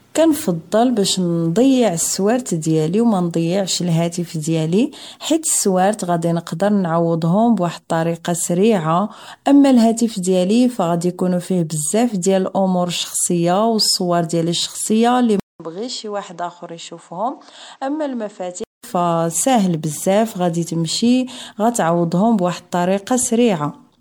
تنفضل باش نضيع السوارت ديالي و ما نضيعش الهاتف ديالي حيت السوارت غادي نقدر نعوضهم بواحد الطريقة سريعة اما الهاتف ديالي غادي يكونو فيه بزاف ديال الامور الشخصية و الصور ديالي الشخصية ليمنبغيش شي واحد اخور اشوفهم اما المفاتح سهلة بزاف غادي تمشي غتعوضهم بطريقة سريعة